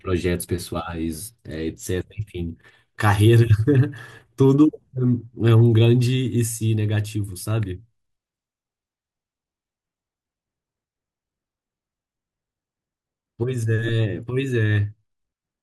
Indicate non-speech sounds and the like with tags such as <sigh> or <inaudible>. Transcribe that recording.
projetos pessoais, é, etc. Enfim, carreira. <laughs> Tudo é um grande e se negativo, sabe? Pois é, pois é.